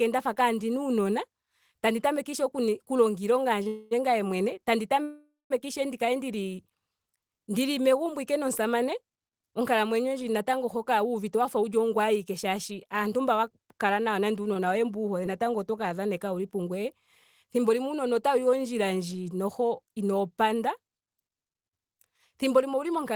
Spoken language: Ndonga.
ndafa kaandina uunona. tandi tameke ishewe oku longa iilonga yandje ngame mwene. tandi tameke ishewe ndi kale ndili ndili megumbo ashike nomusamane. onkalamwenyo ndji hu kala wuuvite wafa wuli ongoye awike. molwaashoka aantu mba wa kala nayo nando aanona woye wmbu wu hole oto kaadha nee waaheli pungoye. thimbo limwe uunona otawuyi ondjila ndji noho inoo panda. thimbo limwe ouli